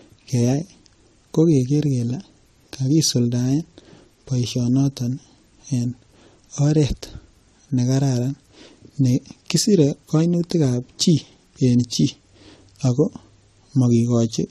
keyai ko keker kele kaisuldaen boisiet noton ih en oret